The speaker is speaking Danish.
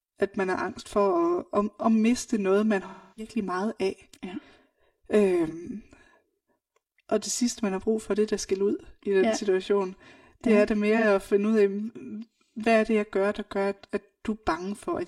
at man er angst for at, at, at miste noget, man virkelig meget af. Ja. Øhm, og det sidste, man har brug for, det der skal ud i den ja. situation. Det ja. er det mere at finde ud af, hvad er det, jeg gør, der gør, at du er bange for, at